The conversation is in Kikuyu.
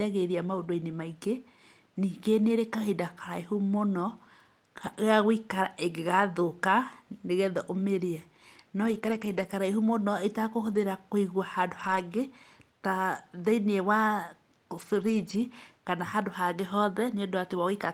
maũndũ-inĩ maingĩ, ningĩ nĩrĩ kahinda karaihu mũno gagũikara ĩngĩgathũka nĩgetha ũmĩrĩe, no ĩikare kahinda karaihu mũho ĩtekũhũthĩra kũigwo handũ hangĩ ta thĩinĩ wa birinji kana handũ hangĩ hothe nĩ ũndũ wa gũikara